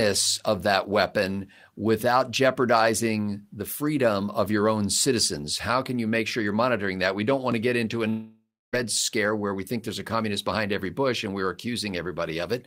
of that weapon without jeopardizing the freedom of your own citizens? How can you make sure you're monitoring that? We don't want to get into red scare where we think there's a communist behind every bush and we're accusing everybody of it.